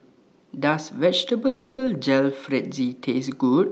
Does Vegetable Jalfrezi Taste Good